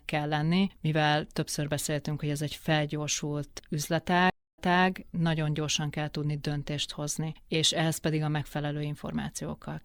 kell lenni, mivel többször beszéltünk, hogy ez egy felgyorsult üzletág, nagyon gyorsan kell tudni döntést hozni, és ehhez pedig a megfelelő információkkal